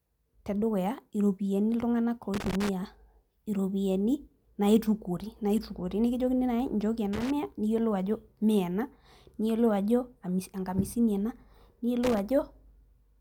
iropiyiani iltung'anak oitumiya iropiyiani naitukuori nikijokini naaji ichooki enamiya niyiolou ajo miya ena , niyiolou ajo enkamisini ena , niyiolou ajo